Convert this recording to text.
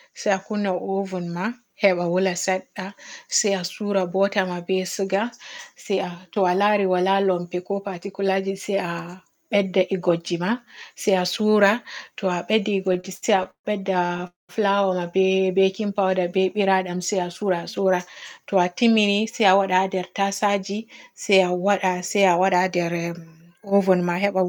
se a kunna oben ma heba woola sedda se a suura buta ma be suga se to a laari waala lompe ko patikulaji se a bedda igojji ma se a suura. To a beddi igojji se a bedda fulawa ma be bakin pawda be biradam se a suura a suura. To a timmini se a waada haa nder tasaji se a waada se a waada emm emm haa nder oben heba